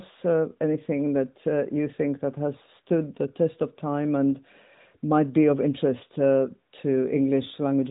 uh, anything that uh, you think that has stood the test of time and might be of interest uh, to English language